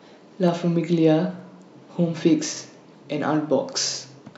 La Famiglia Home Fix and Artbox